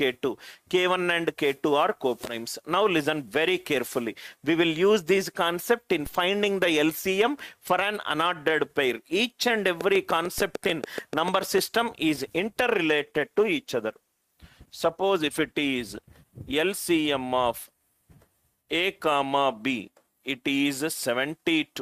K2. K1 and K2 are coprimes. Now listen very carefully. We will use this concept in finding the LCM for an unordered pair. Each and every concept in number system is interrelated to each other. Suppose if it is LCM of A comma B, it is 72.